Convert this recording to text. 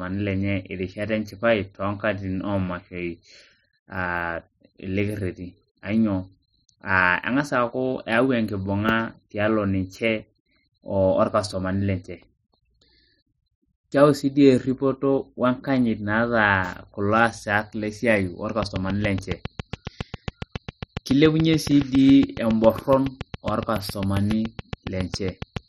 lenye irishat enchipai toonkatitin amashoi aa ele kerheti aa ainyoo? Eng'as aaku eeu enkibunga tialo ninche olkastumani, keyai sii erhipoto naata kulo aasak le siai olkastumani lunche Kilepunye sii dii emborhon olkastumani lenche